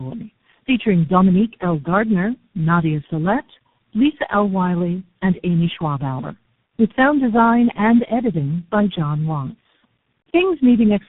featuring Dominique L. Gardner, Nadia Salette, Lisa L. Wiley, and Amy Schwabauer, with sound design and editing by John Watts. Things Needing